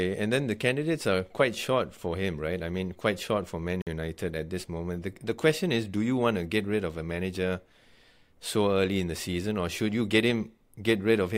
and then the candidates are quite short for him, right? I mean, quite short for Man United at this moment. The, the question is do you want to get rid of a manager so early in the season, or should you get him get rid of